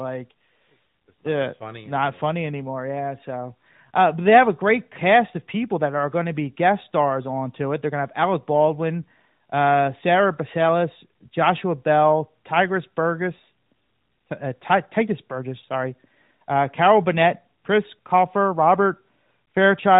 like yeah, funny anymore. not funny anymore. Yeah, so. Uh, but they have a great cast of people that are going to be guest stars onto it. They're going to have Alec Baldwin, uh, Sara Bareilles, Joshua Bell, Tigress Burgess, uh, T- Tituss Burgess, sorry, uh, Carol Burnett, Chris Colfer, Robert Fairchild,